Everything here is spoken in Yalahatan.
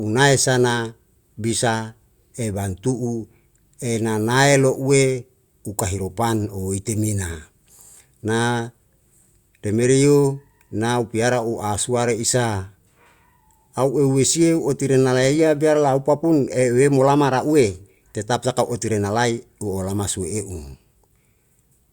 unae sana bisa e bantu'u e nanae lo'ue u kahirupan oeitemina na romerio na upiara asua reisa au eu wesio oti rena laia biarla opapun ehu emolama ra'ue tetap saka oti renalai u olama sue'eu